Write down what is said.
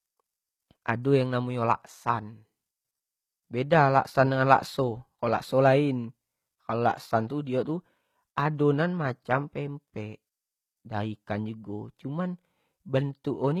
ado yang namo nyo laksan beda lakasn dengan lakso, kalo lakso lain, kalo laksan tu dio tu adonan macam pempek, dari ikan jugo cuma adonan